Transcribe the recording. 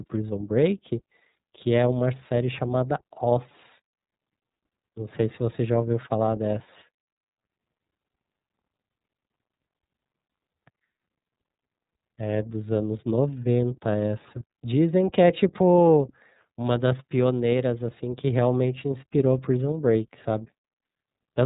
o Prison Break, que é uma série chamada Oz. Não sei se você já ouviu falar dessa. É dos anos 90 essa. Dizem que é tipo uma das pioneiras assim que realmente inspirou Prison Break, sabe? Eu